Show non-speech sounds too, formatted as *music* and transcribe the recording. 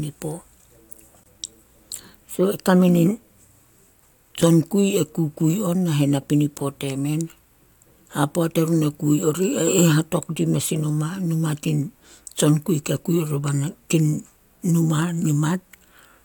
napinipo. So, e kame nin tsonkui e kukui on nahen napinipo temen, *hesitation* poat erun e kui orih, *hesitation* e ih hatong din mes in numa, numa tin tsonkui ke kui oriba *hesitation* tin numa nimat.